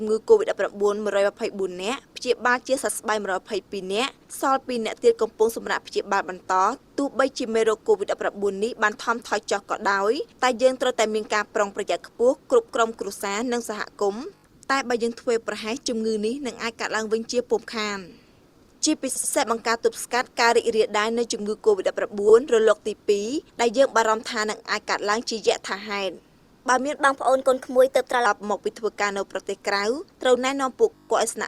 ំងឺ Covid-19 124នាក់ព្យាបាលជាសះស្បើយ122នាក់សល់2នាក់ទៀតកំពុងសម្រាកព្យាបាលបន្តទោះបីជាមេរោគ Covid-19 នេះបានថមថយចុះក៏ដោយតែយើងត្រូវតែមានការប្រុងប្រយ័ត្នខ្ពស់គ្រប់ក្រុមគ្រួសារនិងសហគមន៍តែបើយើងធ្វើប្រហែសជំងឺនេះនឹងអាចកើតឡើងវិញជាពុំខានជាពិសេសបង្ការទប់ស្កាត់ការរីករាលដាលនៃជំងឺ Covid-19 រលកទី2ដែលយើងបារម្ភថានឹងអាចកើតឡើងជាយថាហេតុបើមានបងប្អូនកូនក្មួយទៅត្រឡប់មកពីធ្វើការនៅប្រទេសក្រៅត្រូវណែនាំពួកគាត់ឲ្យស្នា